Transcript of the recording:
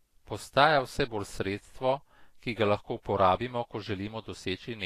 Postaja vse bolj sredstvo, ki ga lahko uporabimo, ko želimo doseči